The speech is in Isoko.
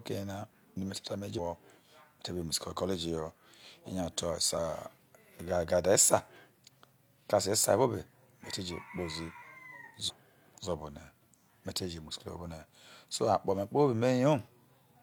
okeyena oni me te ta no me jo ho me te me te nya to esada esa ekelase esa evao obe me ti je kpozi ozo obone me tijemu isukulu ho evao obone so akpo me kpobi no me yo